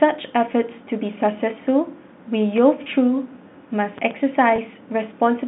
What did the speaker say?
such efforts to be successful we youths too must exercise responsibility